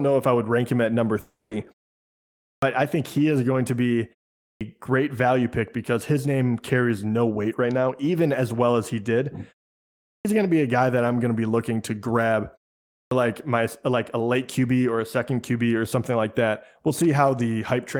know if I would rank him at number three, but I think he is going to be a great value pick because his name carries no weight right now, even as well as he did. He's going to be a guy that I'm going to be looking to grab like my like a late QB or a second QB or something like that. We'll see how the hype train